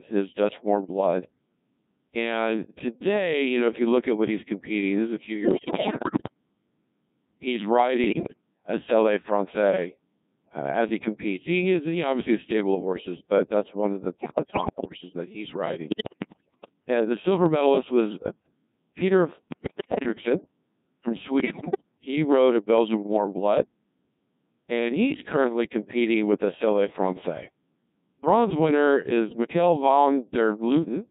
his Dutch warm blood. And today, you know, if you look at what he's competing, this is a few years later, he's riding a Selle Francais uh, as he competes. He is, you know, obviously a stable of horses, but that's one of the, t- the top horses that he's riding. Uh, the silver medalist was uh, Peder Fredricson from Sweden. He rode a Belgian warm blood and he's currently competing with the Selle Francais. Bronze winner is Maikel van der Vleuten